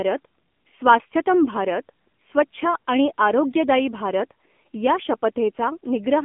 भारत, स्वास्थ्यतम् भारत स्वच्छ आणि आरोग्यदायी भारत या शपथेचा निग्रहाने